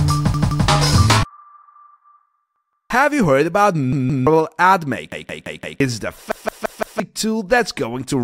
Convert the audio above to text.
Have you heard about Memorable Ad Maker? It's the fantastic tool that's going to